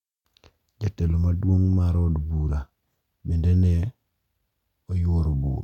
Jatelo maduong` mar od bura bende ne oyuoro budho.